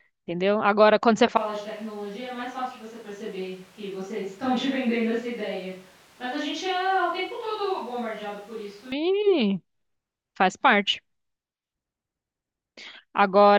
entendeu? Agora, quando você fala de tecnologia, é mais fácil de você perceber que vocês estão te vendendo essa ideia. Mas a gente é o tempo todo bombardeado por isso e faz parte.